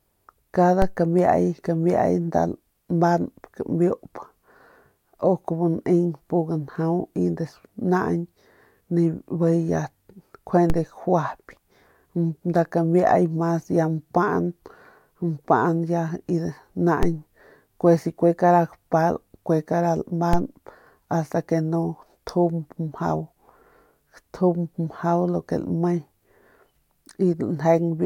ya kjuande gajuyp mas ya mpan y ya naañ si kue kara gapal kue kara nman